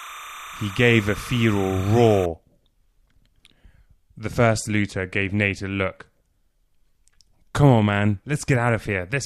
He gave a feral roar. The first looter gave Nate a look. Come on, man, let's get out of here. This